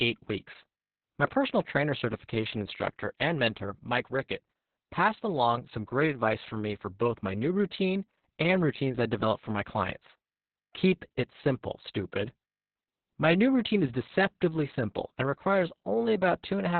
eight weeks. My personal trainer certification instructor and mentor, Mike Rickett, passed along some great advice for me for both my new routine and routines I develop for my clients. Keep it simple, stupid. My new routine is deceptively simple and requires only about two and a half